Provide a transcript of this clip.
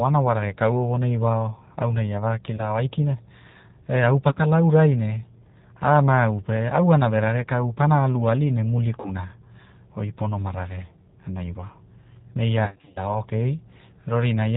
ana wa rage kau wonai wau, aonai a va kilao aikina, e au pakala aurai ne, aana au pe au ana verage kau pana alu ali ne mulikuna oi pono ma rage, naiwao, ne ia e kilao okei, rorinai